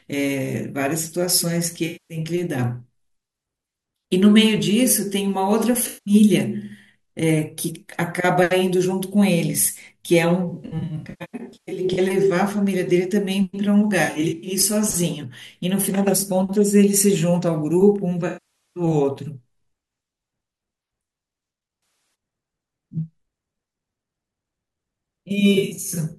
é, várias situações que têm que lidar. E no meio disso tem uma outra família é, que acaba indo junto com eles, que é um, um cara que ele quer levar a família dele também para um lugar. Ele queria ir sozinho. E no final das contas ele se junta ao grupo, um vai o outro. Isso,